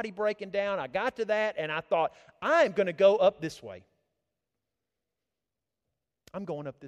breaking down, I got to that and I thought, I'm going to go up this way. I'm going up